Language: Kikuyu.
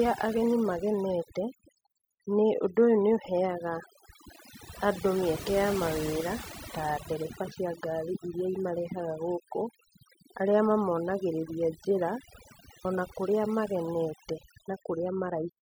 ageni magenete, ũndũ ũyũ nĩũheaga andũ mĩeke ya mawĩra, ta ndereba cia ngari iria imarehaga gũkũ, arĩa mamonagĩrĩria njĩra, o na kũrĩa magenete na kũrĩa maraikara.